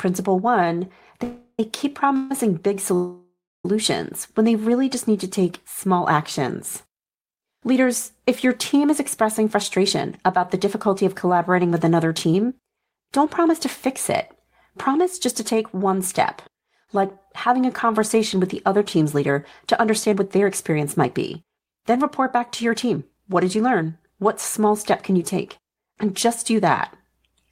principle one, they keep promising big solutions when they really just need to take small actions. Leaders, if your team is expressing frustration about the difficulty of collaborating with another team, don't promise to fix it. Promise just to take one step, like having a conversation with the other team's leader to understand what their experience might be. Then report back to your team. What did you learn? What small step can you take? And just do that.